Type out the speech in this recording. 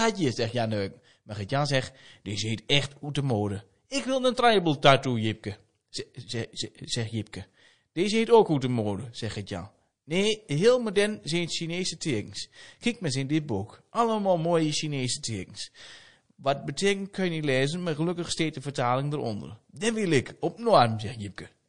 hartje, zegt Jan Maar Gert-Jan zegt, die ziet echt uit de mode. Ik wil een tribal tattoo, Jipke. Zegt Jipke. Die ziet ook uit de mode, zegt Gert-Jan. Nee, heel modern zijn Chinese tekens. Kijk maar eens in dit boek. Allemaal mooie Chinese tekens. Wat betekent kun je niet lezen, maar gelukkig steekt de vertaling eronder. Dat wil ik, op norm, zegt Jipke.